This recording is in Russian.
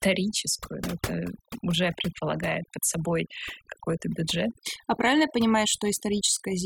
историческую. Это уже предполагает под собой какой-то бюджет. А правильно я понимаю, что историческое